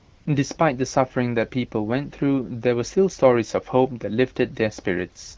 despite the suffering the people went through there were still stories of hope that lifted their spirits